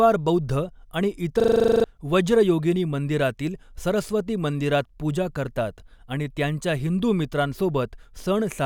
बौद्ध आणि इतर वज्रयोगिनी मंदिरातील सरस्वती मंदिरात पूजा करतात आणि त्यांच्या हिंदू मित्रांसोबत सण